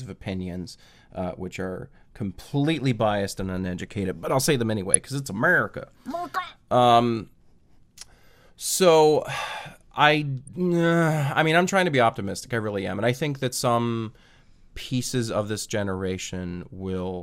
of opinions, uh, which are completely biased and uneducated, but I'll say them anyway because it's America. America. Um, so I uh, I mean I'm trying to be optimistic. I really am. And I think that some pieces of this generation will